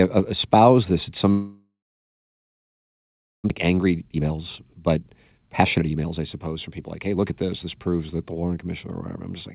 uh, espouse this, it sometimes like angry emails, but passionate emails, I suppose, from people like, "Hey, look at this. This proves that the Warren Commission or whatever." I'm just like,